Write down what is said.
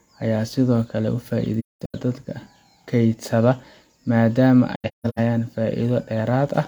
ayaa sidoo kale ka faa’iideysta dadka kaydsada, maadaama ay helayaan faa’iido dheeraad ah